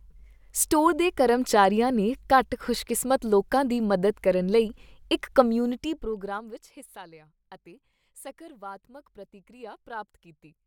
Store ਦੇ ਕਰਮਚਾਰੀਆਂ ਨੇ ਘੱਟ ਖੁਸ਼ਕਿਸਮਤ ਲੋਕਾਂ ਦੀ ਮਦਦ ਕਰਨ ਲਈ ਇੱਕ ਕਮਿਊਨਿਟੀ ਪ੍ਰੋਗਰਾਮ ਵਿੱਚ ਹਿੱਸਾ ਲਿਆ ਅਤੇ ਸਕਰਵਾਤਮਕ ਪ੍ਰਤੀਕੀਰਿਆ ਪ੍ਰਾਪਤ ਕੀਤੀ।